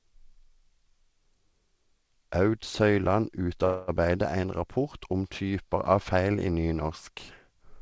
Aud Søyland utarbeidde ein rapport om typar av feil i nynorsk.